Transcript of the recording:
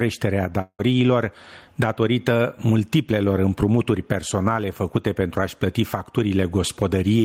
creștere a datoriilor, datorită multiplelor împrumuturi personale făcute pentru a-și plăti facturile gospodăriei